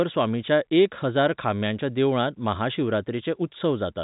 स्वामीच्या एक हजार खांब्यांच्या देवळांत महाशिवरात्रेचे उत्सव जातात.